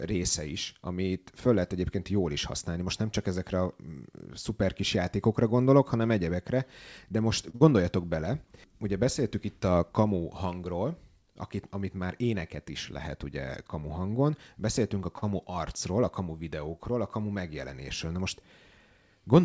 része is, amit föl lehet egyébként jól is használni. Most nem csak ezekre a szuper kis játékokra gondolok, hanem egyebekre, de most gondoljatok bele, ugye beszéltük itt a kamu hangról, akit, amit már éneket is lehet ugye kamu hangon, beszéltünk a kamu arcról, a kamu videókról, a kamu megjelenésről. Na most